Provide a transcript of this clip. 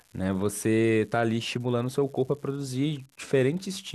né? Você está ali estimulando o seu corpo a produzir diferentes